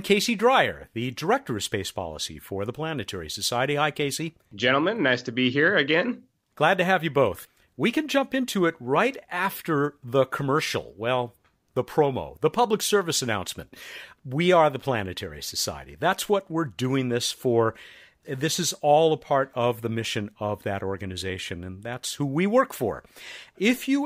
Casey Dreyer, the director of space policy for the Planetary Society. Hi, Casey. Gentlemen, nice to be here again. Glad to have you both. We can jump into it right after the commercial. Well, the promo, the public service announcement. We are the Planetary Society. That's what we're doing this for this is all a part of the mission of that organization, and that's who we work for. If you